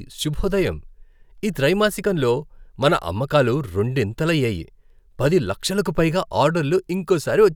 శుభోదయం. ఈ త్రైమాసికంలో మన అమ్మకాలు రెండింతలు అయ్యాయి, పది లక్షలకు పైగా ఆర్డర్లు ఇంకోసారి